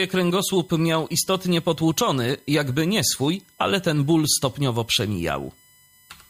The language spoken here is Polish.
kręgosłup miał istotnie potłuczony, jakby nie swój, ale ten ból stopniowo przemijał."